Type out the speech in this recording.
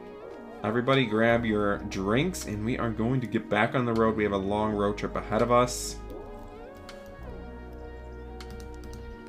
Everybody grab your drinks and we are going to get back on the road. We have a long road trip ahead of us.